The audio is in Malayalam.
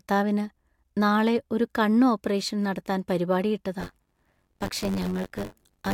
ഭർത്താവിന് നാളെ ഒരു കണ്ണ് ഓപ്പറേഷൻ നടത്താൻ പരിപാടി ഇട്ടതാ , പക്ഷേ ഞങ്ങൾക്ക്